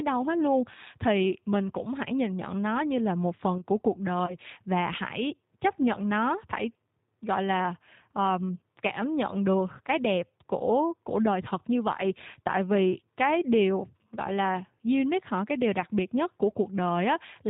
đâu hết luôn thì mình cũng hãy nhìn nhận nó như là một phần của cuộc đời và hãy chấp nhận nó phải gọi là um, cảm nhận được cái đẹp của của đời thật như vậy tại vì cái điều gọi là unique họ cái điều đặc biệt nhất của cuộc đời á